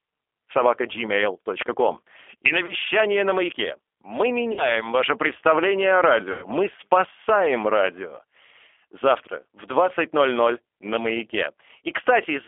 собакагmail.com. И навещание на маяке. Мы меняем ваше представление о радио. Мы спасаем радио. Завтра в 20.00 на маяке. И, кстати,